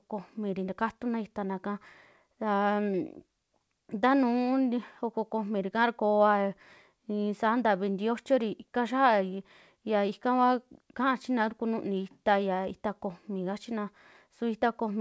komiri ntakatuna itanaka tan tanuu, oko komirika kooa i'i saa nta veintiochori xiaa yaka kua kaachina kununi ita'a, ita'a ya koomi kachina, su ita koomi